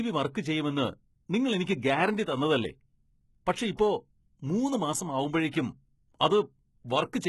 work ചെയ്യുമെന്ന് നിങ്ങൾ എനിക്ക് ഗ്യാരന്റി തന്നതല്ലേ പക്ഷെ ഇപ്പോ മൂന്ന് മാസം ആവുമ്പഴേക്കും അത് വർക്ക്